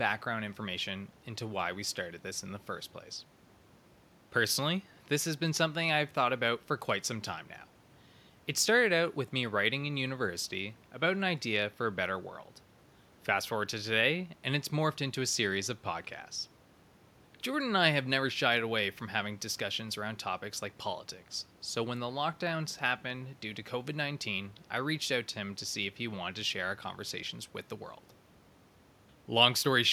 background information into why we started this in the first place. Personally, this has been something I've thought about for quite some time now. It started out with me writing in university about an idea for a better world. Fast forward to today, and it's morphed into a series of podcasts. Jordan and I have never shied away from having discussions around topics like politics, so when the lockdowns happened due to COVID 19, I reached out to him to see if he wanted to share our conversations with the world. Long story